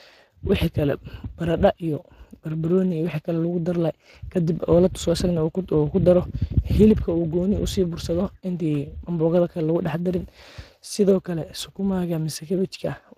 wixi kale baraada iyo, bar baroni iyo, wixi kalo lagu dari lahay kadiib oo latuso oo asagana u ku daro, hilibka u goni usi bursaadho, inti anbogaada kale lagu dax darin, sithokale sukuma ga ama cabbej ka